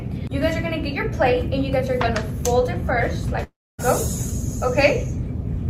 You guys are gonna get your plate and you guys are gonna fold it first like taco, okay?